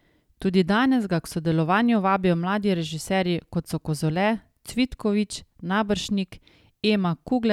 Tudi danes ga k sodelovanju vabijo mladi režiserji, kot so Kozole, Cvitkovič, Naberšnik, Ema Kugler